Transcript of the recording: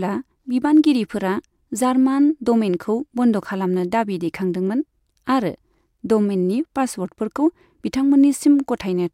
बिबानगिरिफोरा German डमेइनखौ बन्द खालामनो दाबि दैखांदोंमोन आरो डमेइननि पासवर्डफोरखौ बिथांमोन्निसिम गथायनो